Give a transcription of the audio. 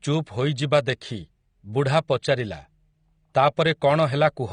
ଚୁପ୍ ହୋଇଯିବା ଦେଖି, ବୁଢ଼ା ପଚାରିଲା, ତା'ପରେ କ'ଣ ହେଲା କୁହ